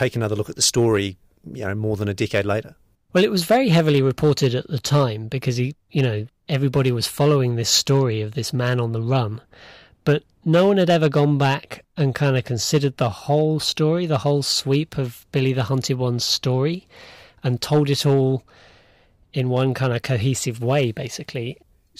take another look at the story, you know, more than a decade later? Well, it was very heavily reported at the time because he, you know, everybody was following this story of this man on the run, but no one had ever gone back and kind of considered the whole story, the whole sweep of Billy the Hunted One's story, and told it all in one kind of cohesive way, basically.